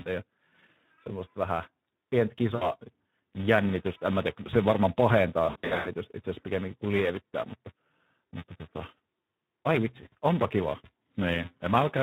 Ja semmoista vähän pientä kisaa jännitystä. En mä tiedä, se varmaan pahentaa sitä jännitystä itse asiassa pikemminkin kuin lievittää, mutta, mutta tota, ai vitsi, onpa kiva. Niin, ja mä käyn